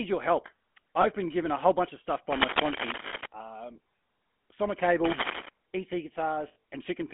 need your help. I've been given a whole bunch of stuff by my sponsors um, Summer Cable, ET Guitars, and Chicken